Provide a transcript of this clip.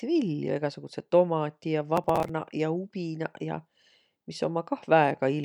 viljo: egäsugudsõq tomadiq ja vabarnaq ja ubinaq ja, mis ommaq kah väega